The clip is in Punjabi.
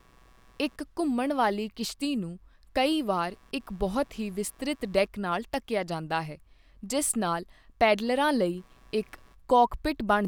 ਇੱਕ ਘੁੰਮਣ ਵਾਲੀ ਕਿਸ਼ਤੀ ਨੂੰ ਕਈ ਵਾਰ ਇੱਕ ਬਹੁਤ ਹੀ ਵਿਸਤ੍ਰਿਤ ਡੈਕ ਨਾਲ ਢਕਿਆ ਜਾਂਦਾ ਹੈ, ਜਿਸ ਨਾਲ ਪੈਡਲਰਾਂ ਲਈ ਇੱਕ 'ਕਾਕਪਿਟ' ਬਣ